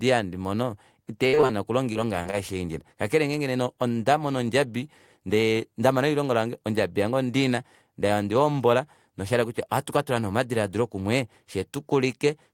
ei handi mono ita iwana okulonga oilonga yange aishe kakele nena ngee ondamono ondjabi ndee ndama elilongo lange ondjabi yange ondiina ndee handihombola nena oshayela kutya ohatuka tula nee omadilaadilo kumwe fyee tukulike